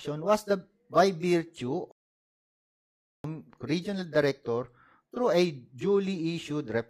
action was the by virtue regional director through a duly issued